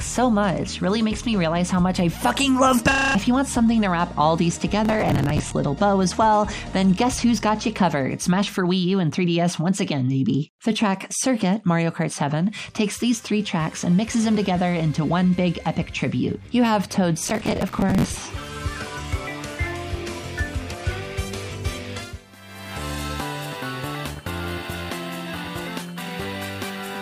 so much. Really makes me realize how much I fucking love that. If you want something to wrap all these together and a nice little bow as well, then guess who's got you covered? Smash for Wii U and 3DS once again, maybe. The track Circuit, Mario Kart 7, takes these three tracks and mixes them together into one big epic tribute. You have Toad Circuit, of course.